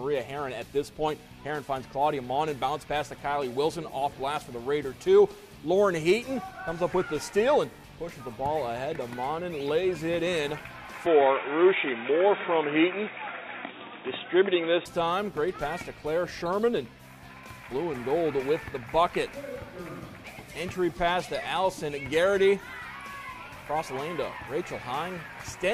Maria Heron at this point. Heron finds Claudia Monnin, bounce pass to Kylie Wilson, off glass for the Raider 2. Lauren Heaton comes up with the steal and pushes the ball ahead to Monnin, lays it in for Russia. More from Heaton. Distributing this time, great pass to Claire Sherman and blue and gold with the bucket. Entry pass to Allison Garrity. Across the lane to Rachel Hine, extending